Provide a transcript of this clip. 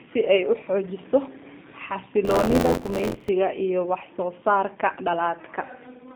si ay u xoojiso xasiloonida gumaysiga iyo wax soo saarka dhaladka.